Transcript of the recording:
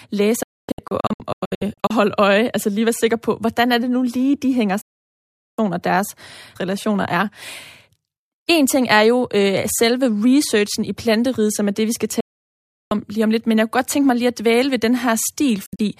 læser lige kan gå om og, øh, og holde øje, altså lige være sikker på, hvordan er det nu lige, de hænger personer, deres relationer er. En ting er jo øh, selve researchen i planteriet, som er det, vi skal tale om lige om lidt, men jeg kunne godt tænke mig lige at dvæle ved den her stil, fordi